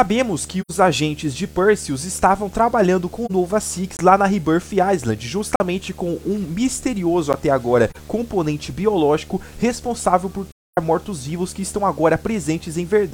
sabemos que os agentes de Perseus estavam trabalhando com Nova Six lá na Rebirth Island, justamente com um misterioso até agora componente biológico responsável por mortos-vivos que estão agora presentes em Verdansk